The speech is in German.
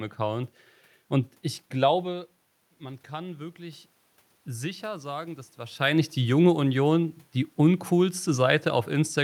Und ich glaube, man kann wirklich sicher sagen, dass wahrscheinlich die Junge Union die uncoolste Seite auf Instagram